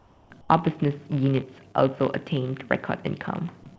all business units also attained record income